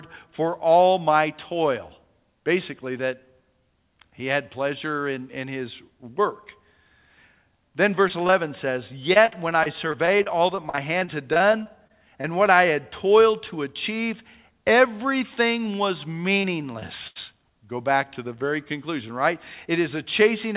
for all my toil. Basically, that he had pleasure in, in his work. Then verse 11 says, Yet when I surveyed all that my hands had done and what I had toiled to achieve, everything was meaningless. Go back to the very conclusion, right? It is a chasing